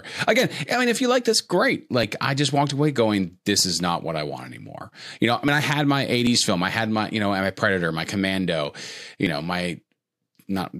Again, I mean, if you like this, great. Like, I just walked away going, this is not what I want anymore. You know, I mean, I had my 80s film, I had my, you know, my Predator, my Commando, you know, my not